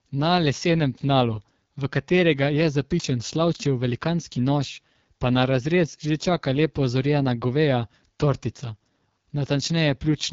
Na lesenem tnalu, v katerega je zapičen Slavčev velikanski nož, pa na razrez že čaka lepo zorjena goveja tortica, natančneje pljučna.